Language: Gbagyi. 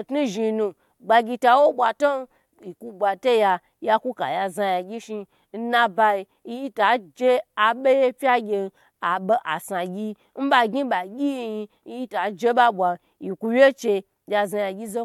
knu zh yinu yiku gbato ya ya kuka ya za yagyi shiyi nabayi nyitaje abe ye pya gyan abo asa gyi nba gyn ba gyi yiyin nyi ta ji ba bwa yi kwu wye che ya za yem gyi